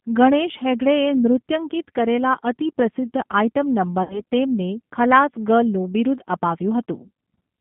ગણેશ હેગડેએ નૃત્યંકિત કરેલા અતિ પ્રસિદ્ધ આઇટમ નંબરે તેમને 'ખલાસ ગર્લ' નું બિરુદ અપાવ્યું હતું.